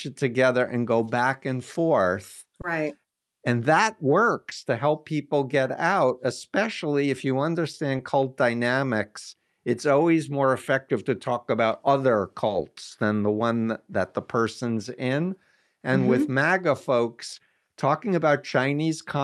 it together and go back and forth. Right. And that works to help people get out, especially if you understand cult dynamics. It's always more effective to talk about other cults than the one that the person's in. And mm-hmm. with MAGA folks, talking about Chinese